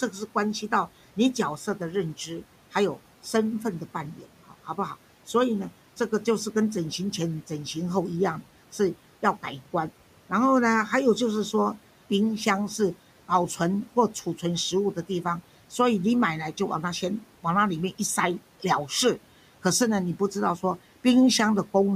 个是关系到你角色的认知，还有身份的扮演，哈，好不好？所以呢，这个就是跟整形前、整形后一样，是要改观。然后呢，还有就是说，冰箱是保存或储存食物的地方，所以你买来就往那先往那里面一塞了事。可是呢，你不知道说冰箱的功